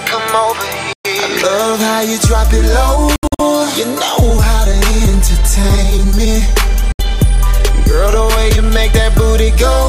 come over love how you drop it low. You know how to entertain me. Girl, the way you make that booty go.